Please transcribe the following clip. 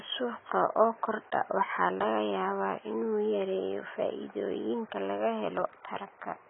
suuqa oo kordha waxaa laga yaabaa inuu yareeyo faa'iidooyinka laga helo taranka.